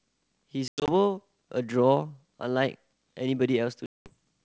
he's a global a draw unlike anybody else today